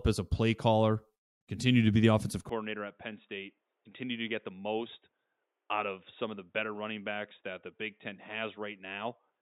as a play caller, continue to be the offensive coordinator at Penn State, continue to get the most out of some of the better running backs that the Big Ten has right now.